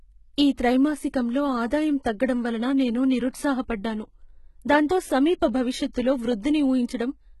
ఈ త్రైమాసికంలో ఆదాయం తగ్గడం వలన నేను నిరుత్సాహపడ్డాను, దాంతో సమీప భవిష్యత్తులో వృద్ధిని ఊహించడం